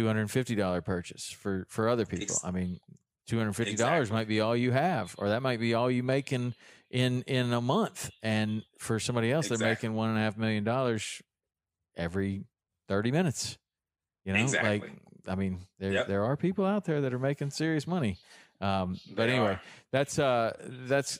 250 dollar purchase for for other people. I mean, 250 dollars exactly. might be all you have, or that might be all you make in in in a month. And for somebody else, exactly. they're making one and a half million dollars every 30 minutes. You know, exactly. like I mean, there yep. there are people out there that are making serious money. Um, but they anyway, are. that's uh, that's